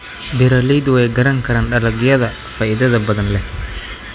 Beeraleydu way garan karaan dalagyada faa'iidada badan leh.